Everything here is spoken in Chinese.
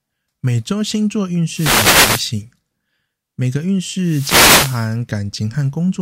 每周星座运势小提醒，每个运势皆包含感情和工作